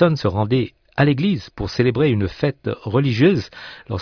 se rendaient à l'église pour célébrer une fête religieuse